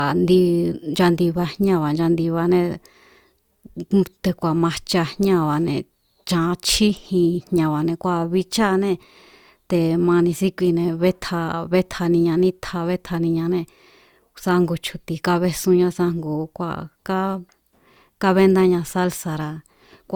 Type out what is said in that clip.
ndi ncha ndiba jñáa̱ba̱ nchandibané, te̱ku̱a̱ majcha jñáa̱ba̱ne̱ chan chjíjin jña̱ba̱ne̱ kua̱ bicháanée̱, te̱ ma ni̱síkuine̱ bétja bétjaniña nítja bétjaniñanée̱ sá ngu chju̱ti̱ kábésúnñá sá ngu ká kábéndáña sálsa̱ra̱